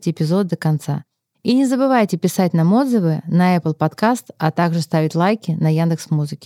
эпизод до конца. И не забывайте писать нам отзывы на Apple Podcast, а также ставить лайки на Яндекс Яндекс.Музыке.